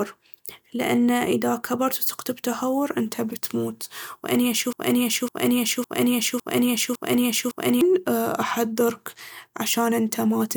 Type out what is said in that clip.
لأن اذا كبرت و سقت بتهور انته بتموت وأني أشوف أحذرك عشان انته ما